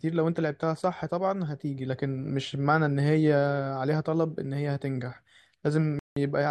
لو انت لعبتها صح طبعا هتيجي لكن مش معنى ان هي عليها طلب ان هي هتنجح لازم يبقى